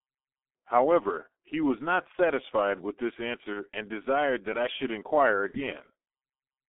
However, he was not satisfied with this answer and desired that I should inquire again.